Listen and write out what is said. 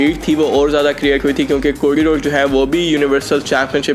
heat थी वो और ज़्यादा क्रिएट हुई थी क्योंकि कोरी रोड जो है वो भी यूनिवर्सल चैम्पियनशिप